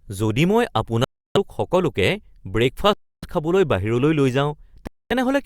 যদি মই আপোনালোক সকলোকে ব্ৰেকফাষ্ট খাবলৈ বাহিৰলৈ লৈ যাওঁ তেনেহ’লে